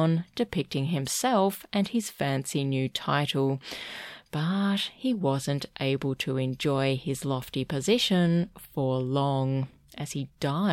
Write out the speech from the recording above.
depicting himself and his fancy new title, but he wasn't able to enjoy his lofty position for long, as he died